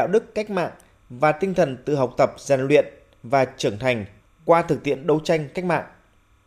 đạo đức cách mạng và tinh thần tự học tập rèn luyện và trưởng thành qua thực tiễn đấu tranh cách mạng.